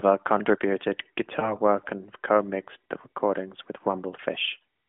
contributed guitar work and co-mixed the recordings with Rumblefish.